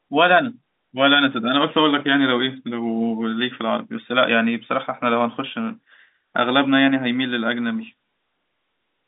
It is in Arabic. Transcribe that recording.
ولا انا ولا انا صدق انا قلت اقول لك يعني لو ايه لو ليك في العربي بس لا يعني بصراحه احنا لو هنخش اغلبنا يعني هيميل للاجنبي